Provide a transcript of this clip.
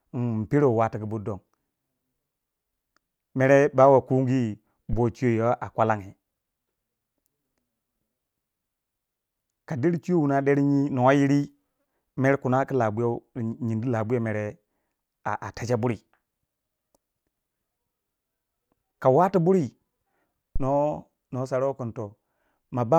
in pero watu gu bur don, mere bawai ku gyi bwo chiyo yoh a kwalangye a der shuwo winna nuwa yiri mere kina ku nyindi labwiya mere a Tesha buri ka wati buri no no saru kin toh mma